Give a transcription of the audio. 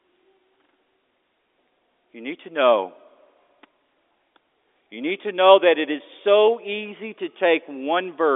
You need to know. You need to know that it is so easy to take one